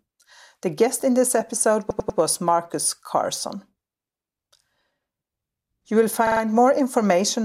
The guest in this episode was Marcus Carson. You will find more information